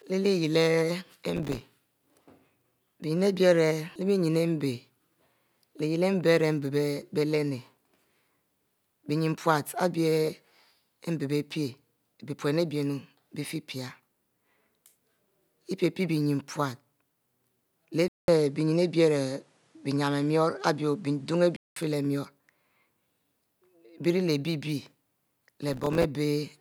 leh yieh mbe bie nyia ari bic mbe biclen o nyin riturr ari bic mbe leh mbe bic nyin pute ari bic mbe biepie bic pune ari bic no bic fie pie yah pie-pie bic nyin pute leh even ari bie nyiam onnu leh ari bidum ari bic fiele muro bie ric leh bie-bie leh bon ari